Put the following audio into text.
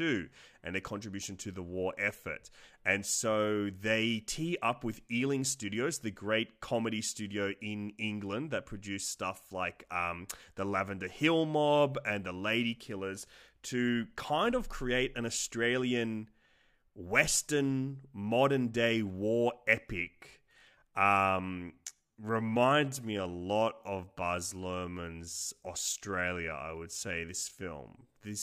II and their contribution to the war effort. And so they tee up with Ealing Studios, the great comedy studio in England that produced stuff like um, The Lavender Hill Mob and The Lady Killers, to kind of create an Australian Western modern day war epic. Um, reminds me a lot of Baz Luhrmann's Australia, I would say, this film. This